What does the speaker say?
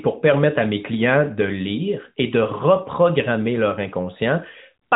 pour permettre à mes clients de lire et de reprogrammer leur inconscient